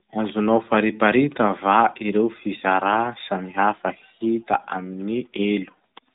Azonao fariparita va ireo fizarà samihafa hita amin'ny elo?